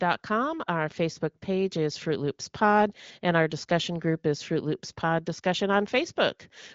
Our Facebook page is Fruit Loops Pod, and our discussion group is Fruit Loops Pod Discussion on Facebook.